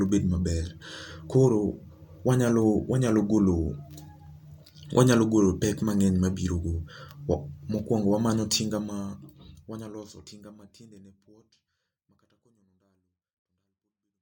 bed maber. Koro, wanyalo wanyalo golo wanyalo golo pek mang'eny mabiro go. Wa mokwongo wamanyo tinga ma, wanyaloso tinga ma tiendene puot, ma kata konyono ndalo, to ndalo pod bedo